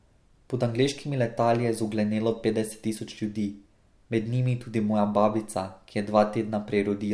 Pod angleškimi letali je zoglenelo petdeset tisoč ljudi, med njimi tudi moja babica, ki je dva tedna prej rodila.